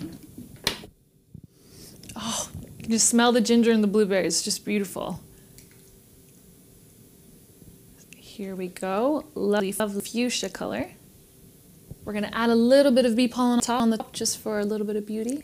Oh, you can just smell the ginger and the blueberries. It's just beautiful. Here we go. Lovely fuchsia color. We're going to add a little bit of bee pollen on the top just for a little bit of beauty.